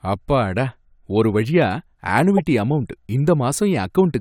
அப்பாடா! ஒருவழியா annuity amount இந்த மாசம் என் அகவுன்டுக்கு